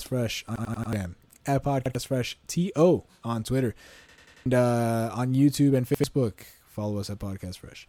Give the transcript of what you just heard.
Fresh on Instagram, at Podcast Fresh TO on Twitter, and uh, on YouTube and Facebook. Follow us at Podcast Fresh